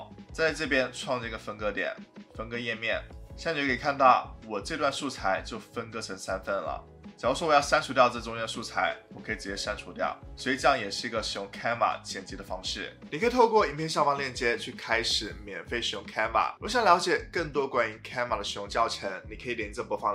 在这边创建一个分割点，分割页面，现在就可以看到我这段素材就分割成三份了。假如说我要删除掉这中间素材，我可以直接删除掉。所以这样也是一个使用 c a m t a 剪 a 辑的方式。你可以透过影片下方链接去开始免费使用 c a m t a a 如果想了解更多关于 c a m t a a 的使用教程，你可以连这播放